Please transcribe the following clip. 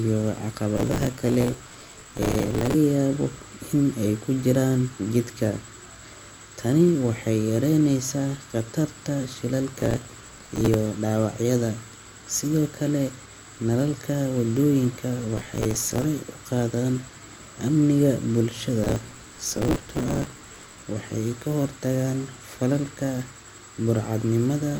iyo caqabadaha kale ee laga yaabo in ay ku jiraan jidka. Tani waxay yareynaysaa khatarta shilalka iyo dhaawacyada. Sidoo kale, nalalka wadooyinka waxay sare u qaadaan amniga bulshada sababtoo ah waxay ka hortagaan falalka burcadnimada